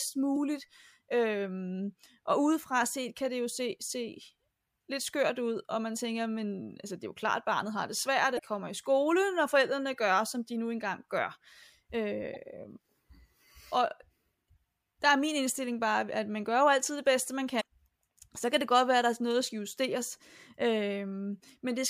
bedst muligt. Øhm, og udefra set kan det jo se, se lidt skørt ud, og man tænker, men altså, det er jo klart, at barnet har det svært, eller ikke kommer i skole, når forældrene gør, som de nu engang gør. Øhm, og der er min indstilling bare, at man gør jo altid det bedste, man kan. Så kan det godt være, at der er noget, der skal justeres. Øhm, men det